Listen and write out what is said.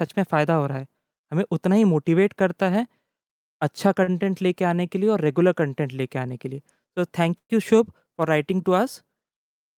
सच में फ़ायदा हो रहा है हमें उतना ही मोटिवेट करता है अच्छा कंटेंट लेके आने के लिए और रेगुलर कंटेंट लेके आने के लिए तो thank you Shubh for writing to us